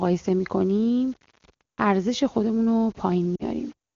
مقایسه می کنیم ارزش خودمون رو پایین میاریم